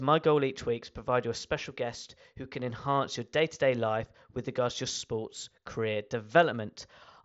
my goal each week is to provide you a special guest who can enhance your day to day life with regards to your sports career development.